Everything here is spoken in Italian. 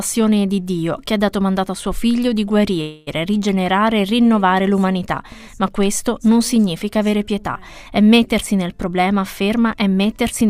compassione di Dio, che ha dato mandato a suo figlio di guarire, rigenerare e rinnovare l'umanità. Ma questo non significa avere pietà. È mettersi nel problema, afferma, è mettersi